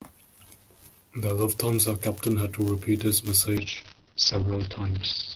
The Lufthansa captain had to repeat his message several times.